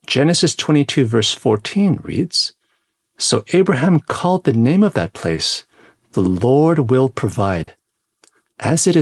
Genesis 22, verse 14 reads So Abraham called the name of that place, The Lord will provide. As it is